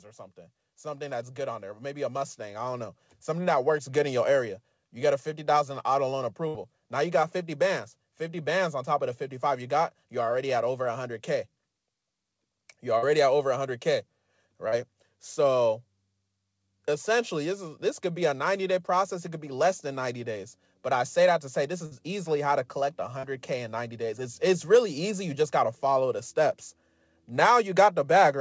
or something, something that's good on there. Maybe a Mustang. I don't know. Something that works good in your area. You get a 50,000 auto loan approval. Now you got 50 bands, 50 bands on top of the 55 you got. You're already at over 100K. You're already at over 100K, right? So essentially this is this could be a 90 day process it could be less than 90 days but i say that to say this is easily how to collect 100k in 90 days it's it's really easy you just got to follow the steps now you got the bag